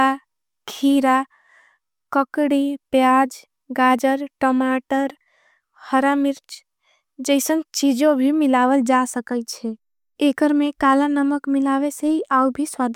खीरा, ककड़ी, पयाज, गाजर टमाटर हरा। मिर्च जैसन चीजों भी मिलावल जा सकईच्छे एकर। में काला नमक मिलावे से आवे भी स्वादिस्ट